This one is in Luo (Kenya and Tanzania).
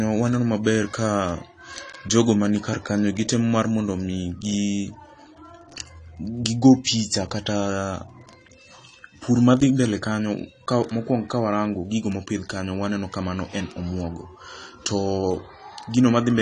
waneno maber ka jogo mani kar kanyo kitemo mar mondo mi gi go picha kata pur ma dhi mbele kanyo mokwongo kawarango gigo mopidh kanyo waneno kamano en omuogo. To gino madhi